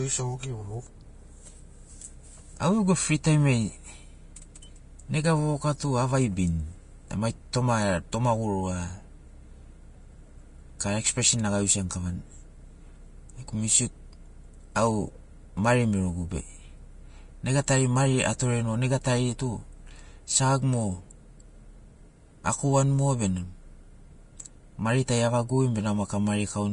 Au gegu fri taim ai nega vovoka tu a vaibin mai toma era toma guru ah kara expreshen na ga iusian kavana miusik au mari merogu be nega tari mari atoren o nega tari tu sagagu mo akougauan mogo benam mari tari avaga gogirin benam au maki a mari kauni